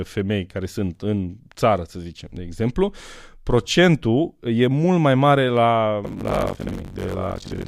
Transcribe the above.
uh, femei care sunt în țară, să zicem, de exemplu, procentul e mult mai mare la, la femei, de la accidente.